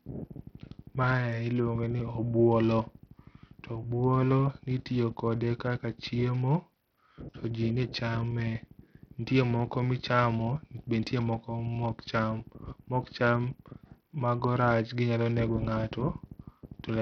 Mae iluongo ni obuolo, to obuolo nitiyo kode kaka chiemo to jii nechame. Nitie moko michamo be nitie moko maok cham. Maok cham, mago rach ginyalo nego ngato to